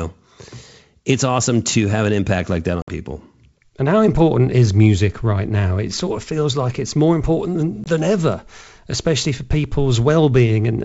know, it's awesome to have an impact like that on people. And how important is music right now? It sort of feels like it's more important than, than ever, especially for people's well being and,